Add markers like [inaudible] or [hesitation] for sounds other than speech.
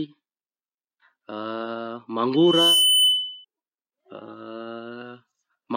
[hesitation] mañora [hesitation] a